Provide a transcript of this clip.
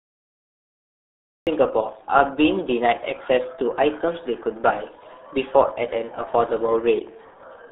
Singapore are being denied access to items they could buy before at an affordable rate